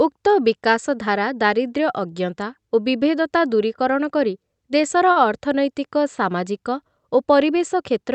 ଉକ୍ତ ବିକାଶଧାରା ଦାରିଦ୍ର୍ୟ ଅଜ୍ଞତା ଓ ବିଭେଦତା ଦୂରୀକରଣ କରି ଦେଶର ଅର୍ଥନୈତିକ ସାମାଜିକ ଓ ପରିବେଶ କ୍ଷେତ୍ରରେ